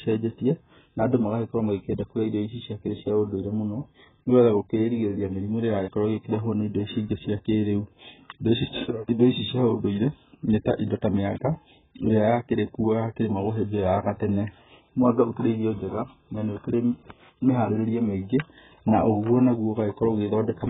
magĩcenjetie, na andũ magagĩkorũo magĩkĩenda kũrĩa irio ici ciakĩrĩ cia ũndũire mũno, nĩgetha kũgĩĩrigĩrĩria mĩrimũ ĩrĩa ĩrakorwo ĩgĩkĩrehũo nĩ indo ici ingĩ cia kĩrĩu. Indo ici cia ũndũire, nĩ ta indo ta mĩanga ĩrĩ yakĩrĩ kuo yakĩrĩmagwo hĩndĩ ĩyo ya gatene. Mwanga ũkĩrĩ irio njega na nĩ ũkĩrĩ mĩharĩrĩrie mĩingĩ na ũguo naguo ũgagĩkorwo ũgĩgĩthondeka